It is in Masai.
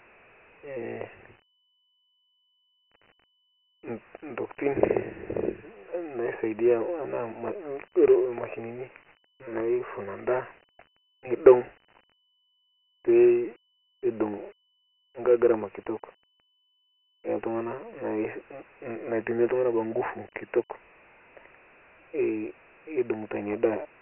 ntokitin tanaa mashinini naivuna ndaa neidong pedou nghai gharamaa kitok eltungana natumii ltungana kwa nguvu kitok eidongutaa inia daa